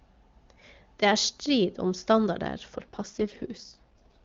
Det er strid om standarder for passivhus.